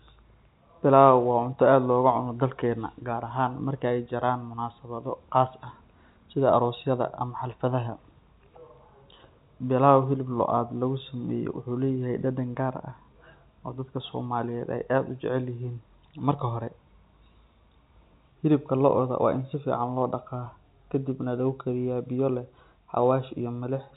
Bilau waa cunta aad loga cuna dalkena gar ahan marki ee jiran qas ah sitha arosyada ama xalfadhaha, bilau hilib load lagu sameye wuxuu leyahay dadan gar ah dadka somaliyeed aad u jecelyihin, marka hore hilibka lodha waa in sifican lodaqa kadiib nah lo kariyo biyo xawash iyo